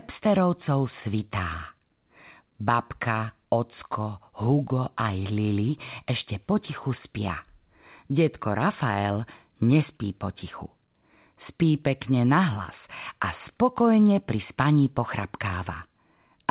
Websterovcov svitá. Babka, Ocko, Hugo aj Lili ešte potichu spia. Detko Rafael nespí potichu. Spí pekne nahlas a spokojne pri spaní pochrapkáva.